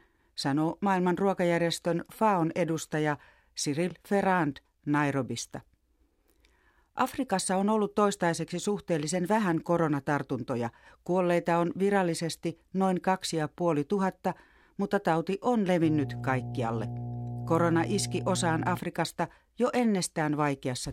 – sanoo maailman ruokajärjestön FAON edustaja Cyril Ferrand Nairobista. Afrikassa on ollut toistaiseksi suhteellisen vähän koronatartuntoja. Kuolleita on virallisesti noin 2500, mutta tauti on levinnyt kaikkialle. Korona iski osaan Afrikasta jo ennestään vaikeassa